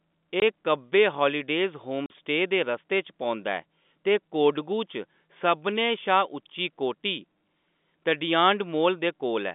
एह्‌‌ Kabbe holidays homestay दे रस्ते च पौंदा ऐ ते कोडगु च सभनें शा उच्ची कोटी, तडियांडमोल, दे कोल